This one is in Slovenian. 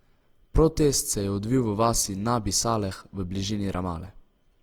Protest se je odvil v vasi Nabi Saleh v bližini Ramale.